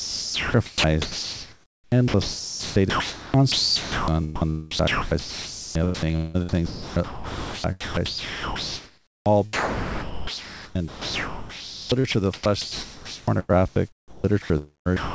sacrificed endlessly. The state is constantly calling on, on them to sacrifice this, that, and the other thing. And one of the things that they're ultimately sacrificing is all bodily needs and, and desires. So the literature of the flesh, this this pornographic literature that emerges